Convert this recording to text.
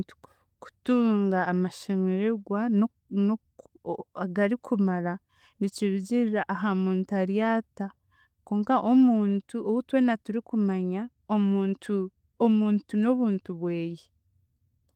ku- kutunga amashemeregwa n'oku, n'oku agarikumara, nikirugiirira aha muntu ari ata. Konka omuntu ou twena turikumanya omuntu, omuntu n'obuntu bweye